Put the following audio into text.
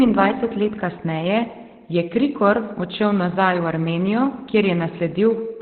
Sedemindvajset let kasneje je Krikor odšel nazaj v Armenijo, kjer je nasledil